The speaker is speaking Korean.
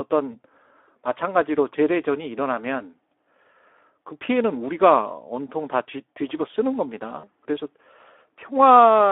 어떤 마찬가지로 재래전이 일어나면 그 피해는 우리가 온통 다 뒤, 집어 쓰는 겁니다. 그래서 평화를